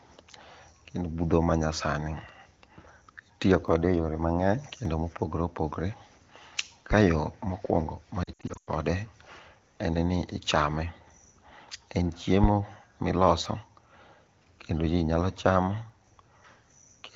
En budho manyasani. Itiyo kode e yore mang'eny kendo mopogore opogore, ka e yo mokwongo mitiyo kode en ni ichame. En chiemo miloso kendo ji nyalo chamo